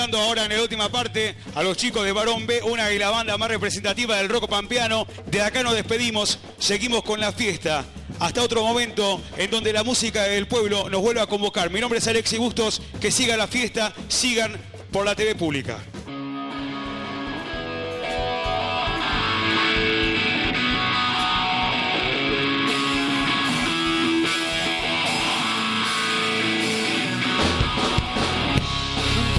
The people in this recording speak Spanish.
ahora en la última parte a los chicos de Barón B, una de las bandas más representativas del rock pampeano. De acá nos despedimos, seguimos con la fiesta hasta otro momento en donde la música del pueblo nos vuelva a convocar. Mi nombre es Alexi Bustos, que siga la fiesta, sigan por la TV pública.